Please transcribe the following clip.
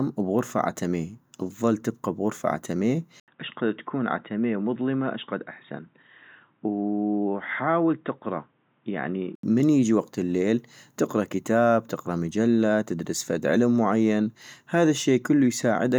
بغرفة عتمي، اتضل تبقى بغرفة عتمي ، اشقد تكون عتمي ومظلمة اشقد احسن - ووحاول تقرا ، يعني من يجي وقت الليل تقرا كتاب تقرا مجلة تدرس فد علم معين ، هذا الشي كلو يساعدك